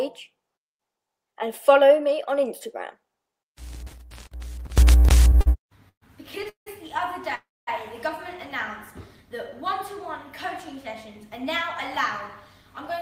page, and follow me on Instagram. Because the other day the government announced that one-to-one -one coaching sessions are now allowed, I'm going